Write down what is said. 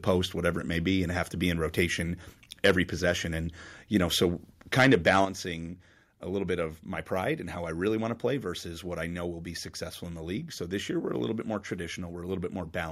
post, whatever it may be, and have to be in rotation every possession, and you know so kind of balancing a little bit of my pride and how I really want to play versus what I know will be successful in the league. So this year we're a little bit more traditional, we're a little bit more